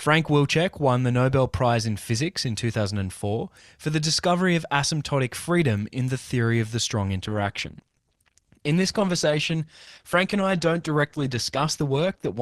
Frank Wilczek won the Nobel Prize in Physics in 2004 for the discovery of asymptotic freedom in the theory of the strong interaction. In this conversation, Frank and I don't directly discuss the work that